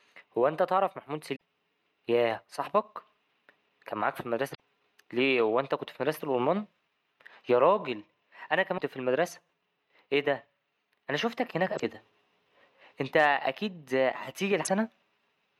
هو أنت تعرف محمود سليم ياه صاحبك كان معاك في المدرسة ليه هو أنت كنت في مدرسة الأورمان؟ ياراجل! أنا كمان كنت في المدرسة ايه ده أنا شوفتك هناك كده أنت أكيد هتيجي سنة؟